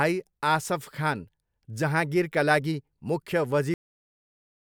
भाइ आसफ खान जहाँगिरका लागि मुख्य वजिर